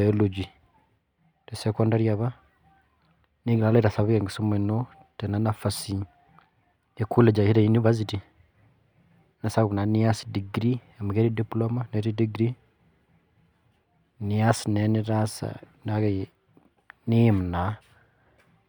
biology tesecondary apa nitoki alo aitasapuk enkisuma ino te college orshu te university niyata naa degree]cs] amu ketii diploma netii degree niyata naa enitaasa akeyie nidim naa